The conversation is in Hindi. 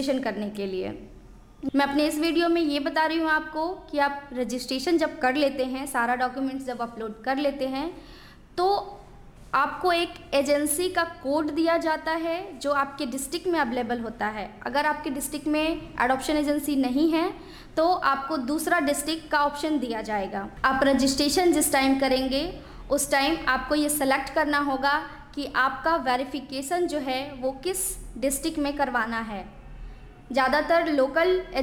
करने के लिए मैं अपने इस वीडियो में ये बता रही हूँ आपको कि आप रजिस्ट्रेशन जब कर लेते हैं सारा डॉक्यूमेंट्स जब अपलोड कर लेते हैं तो आपको एक एजेंसी का कोड दिया जाता है जो आपके डिस्ट्रिक्ट में अवेलेबल होता है अगर आपके डिस्ट्रिक्ट में एडोप्शन एजेंसी नहीं है तो आपको दूसरा डिस्ट्रिक्ट का ऑप्शन दिया जाएगा आप रजिस्ट्रेशन जिस टाइम करेंगे उस टाइम आपको ये सेलेक्ट करना होगा कि आपका वेरिफिकेशन जो है वो किस डिस्ट्रिक्ट में करवाना है ज़्यादातर लोकल